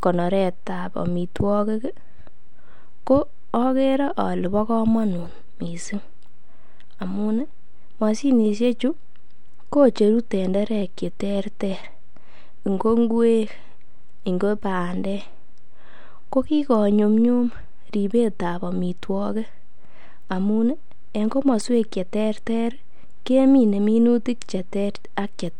konoret ab amitwogik ko ogere ole bo komonut mising amun moshinisheju kocheru tenderek che terter ngo ngwek ngo bandek. Ko kigonyumnyum ribetab amitwogik amun en komoswek che terter kemine minutik che ter ak che